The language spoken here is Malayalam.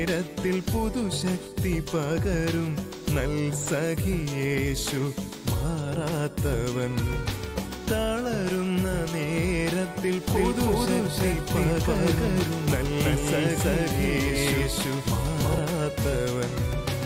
നേരത്തിൽ പുതുശക്തി പകരും നൽസഖിയേശു മാറാത്തവൻ തളരുന്ന നേരത്തിൽ പുതുശക്തി പകരും നൽസഖിയേശു മാറാത്തവൻ